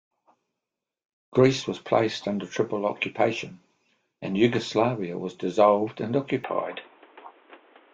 Greece was placed under triple occupation, and Yugoslavia was dissolved and occupied.